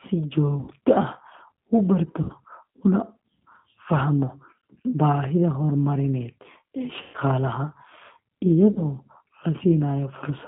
si joogto ah u barto una fahmo baahida horumarineed ee shaqaalaha, iyadoo la siinayo fursado